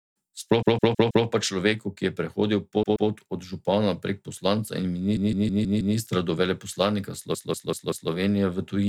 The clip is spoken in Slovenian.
Sploh pa človeku, ki je prehodil pot od župana prek poslanca in ministra do veleposlanika Slovenije v